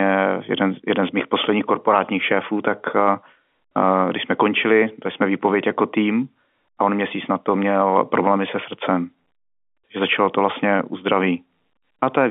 jeden, jeden z mých posledních korporátních šéfů, tak eh, eh, když jsme končili, dali jsme výpověď jako tým a on měsíc na to měl problémy se srdcem. Takže začalo to vlastně u zdraví. A to je